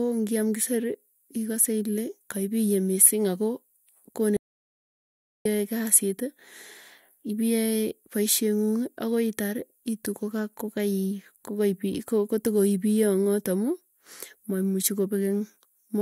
ngiam kiseri ikase ile kaipioye misiing ako konin kasiti. Iiyae poisyet ng'uung akoi itar, iitu kokaipiye, kotokoipiyong'ot amuu maimuchi kopek eng